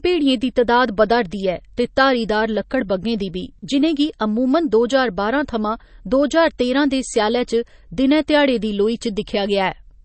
भेड़ियें दी तदाद बधा'रदी ऐ ते धारीदार लकड़बग्घें दी बी, जि'नें गी अमूमन दो ज्हार बारां थमां दो ज्हार तेरां दे स्यालै च दिनै ध्याड़े दी लोई च दिक्खेआ गेआ ऐ।